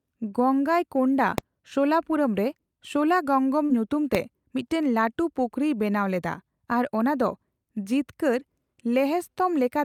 ᱜᱚᱝᱜᱟᱭᱠᱳᱱᱰᱟ ᱥᱳᱞᱟᱯᱩᱨᱚᱢ ᱨᱮ ᱥᱳᱞᱟᱜᱚᱝᱜᱚᱢ ᱧᱩᱛᱩᱢ ᱛᱮ ᱢᱤᱫᱴᱟᱝ ᱞᱟᱹᱴᱩ ᱯᱩᱠᱷᱚᱨᱤᱭ ᱵᱮᱱᱟᱣ ᱞᱮᱫᱟ ᱟᱨ ᱚᱱᱟ ᱫᱚ ᱡᱤᱛᱠᱟᱨ ᱞᱮᱦᱮ ᱥᱛᱚᱢᱷ ᱞᱮᱠᱟᱛᱮ